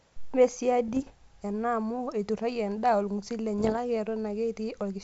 Mee siadi ena amu eiturrayie endaa olng'usil lenye kake eton ake etii